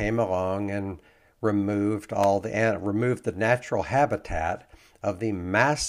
came along and removed all the removed the natural habitat of the massive